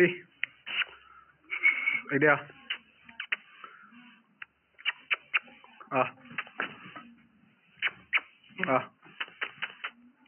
滴！哎呀！啊！Ah.